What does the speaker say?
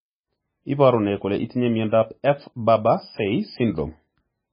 Iporu ne kole itinye miondap f Barber Say syndrome?